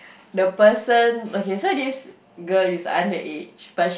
the person okay so this girl is underage but she